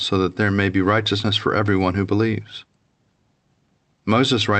so that there may be righteousness for everyone who believes. Moses